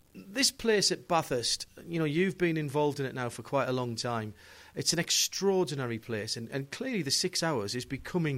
this place at Bathurst, you know, you've been involved in it now for quite a long time. It's an extraordinary place, and, and clearly the six hours is becoming